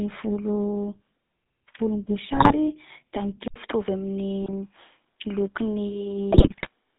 ny volo volombosary da mitovitovy aminy lokony